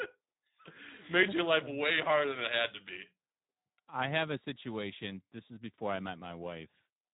made your life way harder than it had to be. I have a situation. This is before I met my wife,